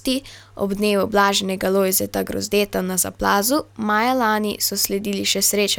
ob dnevu blaženega Lojzeta Grozdeta na Zaplazu maja lani so sledili še srečanje